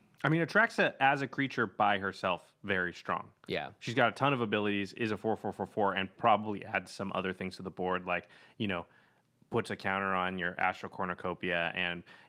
I mean, Atraxa as a creature by herself, very strong. Yeah. She's got a ton of abilities, is a 4444, and probably adds some other things to the board, like, you know, puts a counter on your Astral Cornucopia and,